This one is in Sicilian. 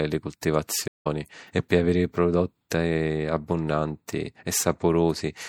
li cultivazioni, e pi aviri produtti abbunnanti e sapurusi